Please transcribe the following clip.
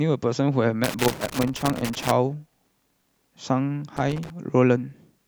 knew a person who has met both Edmund Cheng and Chow Sau Hai Roland